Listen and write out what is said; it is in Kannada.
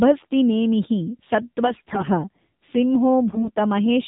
ಗಭಸ್ತಿನೇಮಿಃ ಸತ್ತ್ವಸ್ಥಃ ಸಿಂಹೋ ಭೂತಮಹೇಶ್ವರಃ।